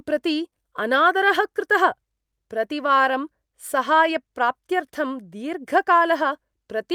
प्रति अनादरः कृतः, प्रतिवारं सहायप्राप्त्यर्थं दीर्घकालः